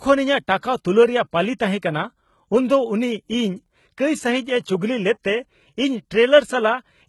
ᱡᱚᱠᱷᱚᱱ ᱤᱧᱟᱹᱜ ᱴᱟᱠᱟ ᱛᱩᱞᱟᱹᱣ ᱨᱮᱭᱟᱜ ᱯᱟᱹᱞᱤ ᱛᱟᱦᱮᱸ ᱠᱟᱱᱟ ᱩᱱᱫᱚ ᱩᱱᱤ ᱤᱧ ᱠᱟᱹᱭ ᱥᱟᱹᱦᱤᱡᱼᱮ ᱪᱩᱜᱽᱞᱤ ᱞᱮᱫᱛᱮ ᱤᱧ ᱴᱨᱮᱞᱟᱨ ᱥᱟᱞᱟᱜ